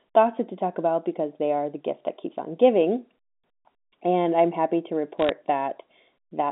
gossip to talk about because they are the gift that keeps on giving. And I'm happy to report that